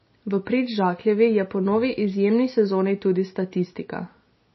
V prid Žakljevi je po novi izjemni sezoni tudi statistika.